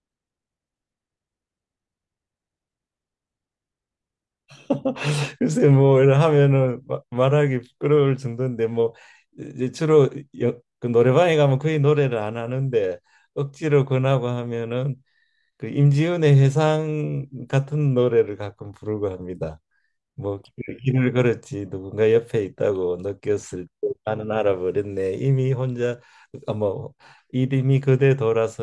글쎄 뭐 이런 하면은 마- 말하기 부끄러울 정도인데 뭐 이제 주로 여, 그 노래방에 가면 거의 노래를 안 하는데 억지로 권하고 하면은 그 임지은의 회상 같은 노래를 가끔 부르고 합니다. 뭐 길- 길을 걸었지 누군가 옆에 있다고 느꼈을 때 나는 알아버렸네 이미 혼자 아, 뭐 이름이 그대 돌아선